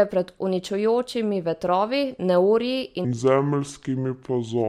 pred uničujočimi vetrovi, neurji in zemeljskimi